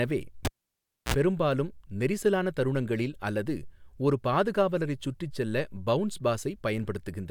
எனவே, பெரும்பாலும் நெரிசலான தருணங்களில் அல்லது ஒரு பாதுகாவலரைச் சுற்றி செல்ல பவுன்ஸ் பாஸைப் பயன்படுத்துகின்றனர்.